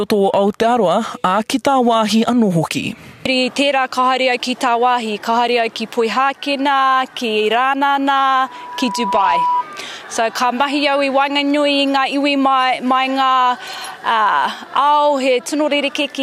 roto o Aotearoa a ki tā wāhi anō hoki. Ri tērā kahari au ki tā wāhi, kahari au ki Puihākena, ki Rānana, ki Dubai. So ka mahi au i Wanganui i ngā iwi mai, mai ngā uh, ao he tunorereke